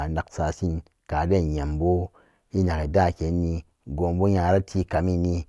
nakasashin kaden yembo inagi dake'ani go'onbo yarati kaminni